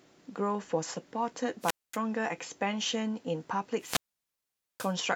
growth was supported stronger expansion in public construction